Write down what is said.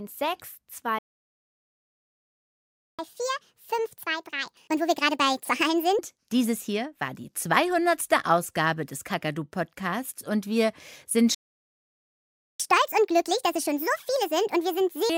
6, 2, 2, 4, 5, 3. Und wo wir gerade bei Zahlen sind, dieses hier war die 200. Ausgabe des Kakadu Podcasts und wir sind stolz und glücklich, dass es schon so viele sind und wir sind sehr,